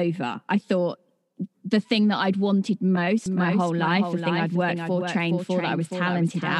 over. I thought the thing that I'd wanted most my whole life, the thing I'd worked for, trained for, that I was talented at,